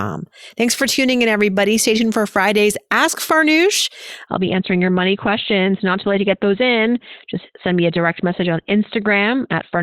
Thanks for tuning in, everybody. Stay tuned for Friday's Ask Farnoosh. I'll be answering your money questions. Not too late to get those in. Just send me a direct message on Instagram at